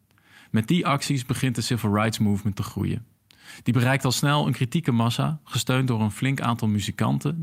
Met die acties begint de Civil Rights Movement te groeien. Die bereikt al snel een kritieke massa, gesteund door een flink aantal muzikanten